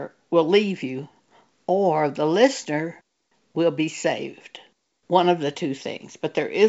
will leave you or the listener will be saved. One of the two things. But there is